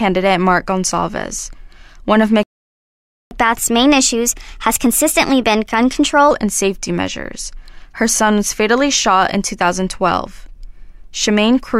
candidate Mark Gonsalves. One of McBath's main issues has consistently been gun control and safety measures. Her son was fatally shot in 2012. Shemaine